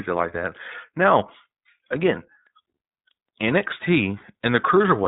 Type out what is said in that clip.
like that. Now, again, NXT and the cruiserweights